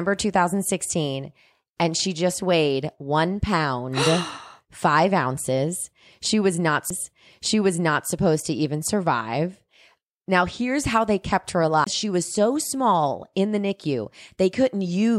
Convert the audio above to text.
2016, and she just weighed one pound, five ounces. She was not supposed to even survive. Now, here's how they kept her alive. She was so small in the NICU, they couldn't use